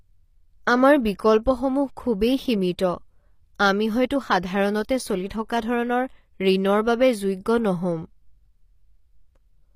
আমাৰ বিকল্পসমূহ খুবেই সীমিত! আমি হয়তো সাধাৰণতে চলি থকা ধৰণৰ ঋণৰ বাবে যোগ্য নহ'ম।